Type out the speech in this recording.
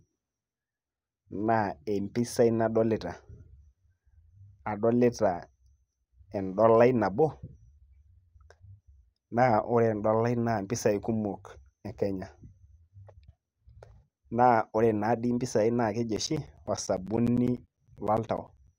naa empisai nadolita adolita endolai nabo naa ore endolai naa mpisai kumok e kenya naa ore naa dii impisai naa keji oshi osabuni loltau